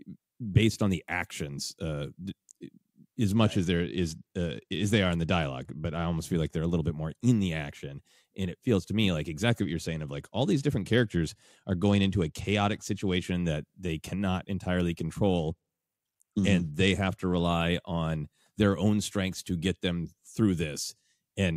based on the actions uh as much right. as there is uh, as they are in the dialogue but i almost feel like they're a little bit more in the action and it feels to me like exactly what you're saying of like all these different characters are going into a chaotic situation that they cannot entirely control mm-hmm. and they have to rely on their own strengths to get them through this and